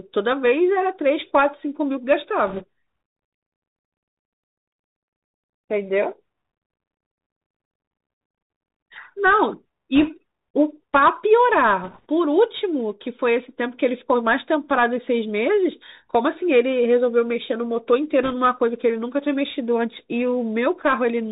Toda vez era três, quatro, cinco mil que gastava. Entendeu? Não, e o pra piorar, por último, que foi esse tempo que ele ficou mais temporada e seis meses, como assim ele resolveu mexer no motor inteiro numa coisa que ele nunca tinha mexido antes? E o meu carro, ele